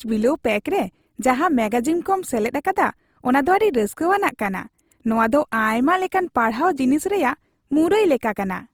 ᱵᱤᱞᱟᱹᱣ ᱯᱮᱠ ᱨᱮ ᱡᱟᱦᱟᱸ ᱢᱮᱜᱟᱡᱤᱱ ᱠᱚᱢ ᱥᱮᱞᱮᱫ ᱟᱠᱟᱫᱟ ᱚᱱᱟᱫᱚ ᱟᱹᱰᱤ ᱨᱟᱹᱥᱠᱟᱹᱣᱟᱱ ᱠᱟᱱᱟ ᱾ ᱱᱚᱣᱟᱫᱚ ᱟᱭᱢᱟ ᱞᱮᱠᱟᱱ ᱯᱟᱲᱦᱟᱣ ᱡᱤᱱᱤᱥ ᱨᱮᱭᱟᱜ ᱢᱩᱨᱟᱹᱭ ᱞᱮᱠᱟ ᱠᱟᱱᱟ ᱾